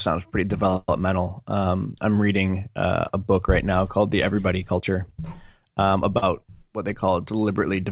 sounds pretty developmental. Um, I'm reading uh, a book right now called The Everybody Culture um, about what they call deliberately